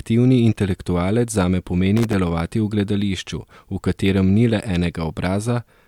aktivni intelektualec zame pomeni delovati v gledališču, v katerem ni le enega obraza,